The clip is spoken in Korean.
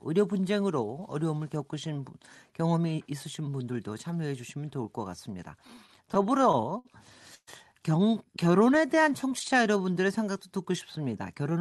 의료 분쟁으로 어려움을 겪으신 경험이 있으신 분들도 참여해 주시면 좋을 것 같습니다. 더불어 경, 결혼에 대한 청취자 여러분들의 생각도 듣고 싶습니다. 결혼을